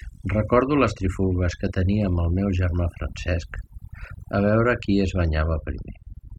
Recordo les trifulgues que tenia amb el meu germà Francesc a veure qui es banyava primer.